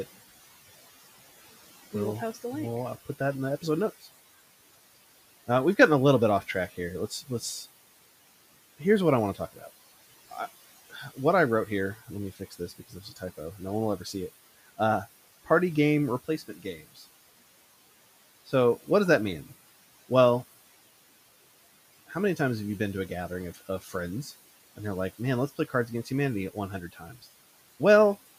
We'll, we will post a link. We'll, I'll uh, put that in the episode notes. Uh, we've gotten a little bit off track here. Let's let's. Here's what I want to talk about. I, what I wrote here. Let me fix this because there's a typo. No one will ever see it. Uh, party game replacement games. So what does that mean? Well, how many times have you been to a gathering of, of friends and they're like, man, let's play Cards Against Humanity at 100 times? Well,